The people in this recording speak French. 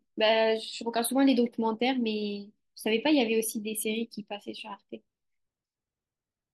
Bah, je regarde souvent les documentaires, mais je savais pas, il y avait aussi des séries qui passaient sur Arte.